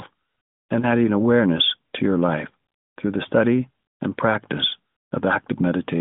and adding awareness to your life through the study and practice of active meditation.